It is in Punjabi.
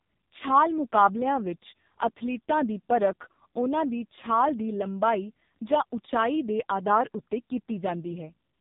ਛਾਲ ਮੁਕਾਬਲਿਆਂ ਵਿੱਚ, ਅਥਲੀਟਾਂ ਦੀ ਪਰਖ ਉਹਨਾਂ ਦੀ ਛਾਲ ਦੀ ਲੰਬਾਈ ਜਾਂ ਉਚਾਈ ਦੇ ਅਧਾਰ ਉੱਤੇ ਕੀਤੀ ਜਾਂਦੀ ਹੈ।